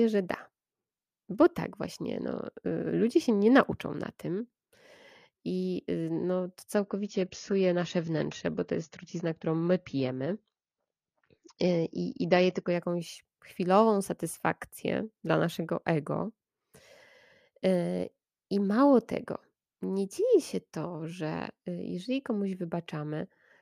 że da. Bo tak właśnie, no, y, ludzie się nie nauczą na tym, i y, no, to całkowicie psuje nasze wnętrze, bo to jest trucizna, którą my pijemy. Y, i, i daje tylko jakąś chwilową satysfakcję dla naszego ego. E, I mało tego, nie dzieje się to, że y, jeżeli komuś wybaczamy,